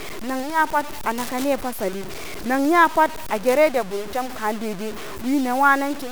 nagyapat anagene pasali nagnyapat agerene da bonotem dedai wenewananke